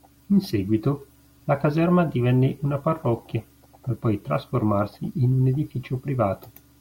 In seguito, la caserma divenne una parrocchia, per poi trasformarsi in edificio privato.